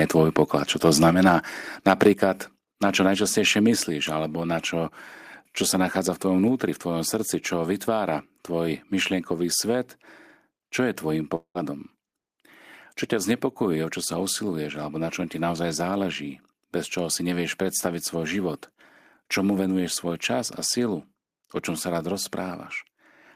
aj tvoj poklad. Čo to znamená? Napríklad, na čo najčastejšie myslíš, alebo na čo, čo sa nachádza v tvojom vnútri, v tvojom srdci, čo vytvára tvoj myšlienkový svet, čo je tvojim pokladom čo ťa znepokojuje, o čo sa usiluješ, alebo na čom ti naozaj záleží, bez čoho si nevieš predstaviť svoj život, čomu venuješ svoj čas a silu, o čom sa rád rozprávaš,